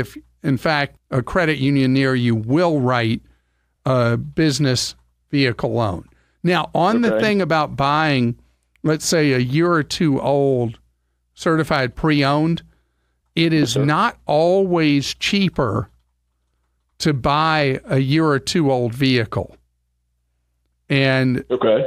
if, in fact, a credit union near you will write a business vehicle loan. Now, on okay. the thing about buying, let's say, a year or two old certified pre owned, it is not always cheaper to buy a year or two old vehicle. And okay.